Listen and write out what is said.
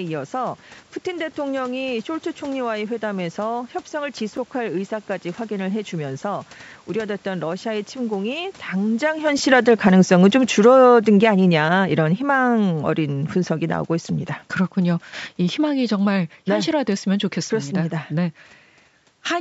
이어서 푸틴 대통령이 쇼츠 총리와의 회담에서 협상을 지속할 의사까지 확인을 해주면서 우려됐던 러시아의 침공이 당장 현실화될 가능성은 좀 줄어든 게 아니냐 이런 희망 어린 분석이 나오고 있습니다. 그렇군요. 이 희망이 정말 네. 현실화됐으면 네. 좋겠습니다. 그렇습니다. 네.